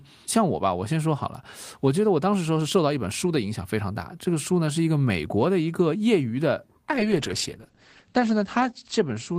像我吧，我先说好了，我觉得我当时说是受到一本书的影响非常大，这个书呢是一个美国的一个业余的爱乐者写的。但是呢，他这本书